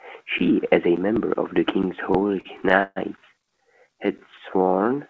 She, as a member of the king's holy knights, had sworn